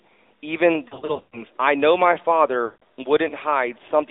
even the little things. I know my father wouldn't hide something